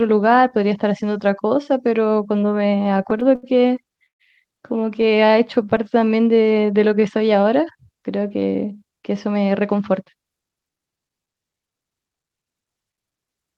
lugar, podría estar haciendo otra cosa, pero cuando me acuerdo que como que ha hecho parte también de, de lo que soy ahora, creo que, que eso me reconforta.